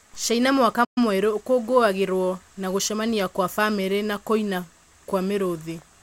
Caina mwaka mwerũ ũkũngũiragwo na gũcemania kwa bamĩrĩ na kũina kwa mĩrũthi.